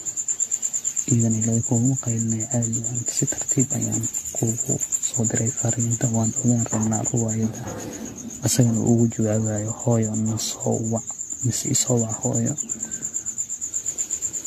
iyidaba ay ledahay kuguma qaylinayo caadi si tartib ayan kuguso diray fariin wan rabna riwaayadaha, asagana uu ujawabayo hoyoo naso wac ama iso wac hoyoo